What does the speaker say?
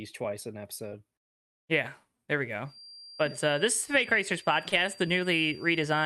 least twice an episode. Yeah, there we go. But uh, this is the Fake Racers podcast, the newly redesigned